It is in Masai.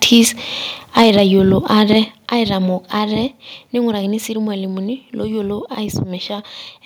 aitayiolo ate aitamok ate. Ning'urakini si ilmalimuni loyiolo aisumisha